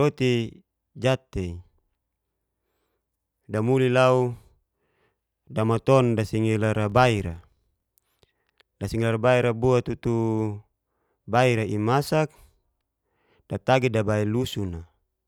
roti jat'tei, damuli lau damaton dasingler bai'ra, dasingelar bai'ra bua tutu baira imasak datagi dabail lusuna,